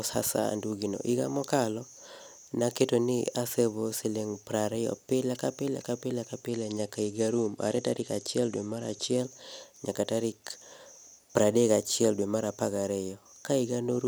sa sandugi no. Iga mokalo, naketo ni asevo siling' prario, pile kapile kapile kapile nyaka iga rum are tarik achiel dwe mar achiel nyaka tarik pradek gachiel dwe mar apagario. Ka iga